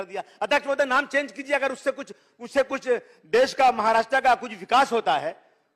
दिया अध्यक्ष महोदय नाम चेंज कीजिए अगर उससे कुछ उससे कुछ देश का महाराष्ट्र का कुछ विकास होता है